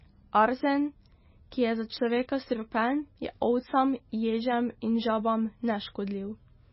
Arzen, ki je za človeka strupen, je ovcam, ježem in žabam neškodljiv.